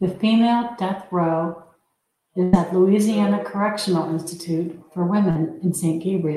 The female death row is at Louisiana Correctional Institute for Women in Saint Gabriel.